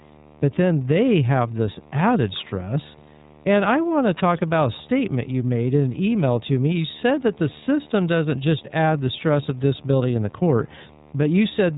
But then they have this added stress. And I want to talk about a statement you made in an email to me. You said that the system doesn't just add the stress of disability in the court, but you said